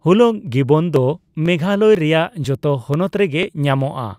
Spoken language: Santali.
ᱦᱩᱞᱚᱜ ᱜᱤᱵᱚᱱ ᱫᱚ ᱢᱮᱜᱷᱟ ᱞᱚᱭ ᱨᱮᱭᱟᱜ ᱡᱚᱛᱚ ᱦᱚᱱᱚᱛ ᱨᱮᱜᱮ ᱧᱟᱢᱚᱜᱼᱟ ᱾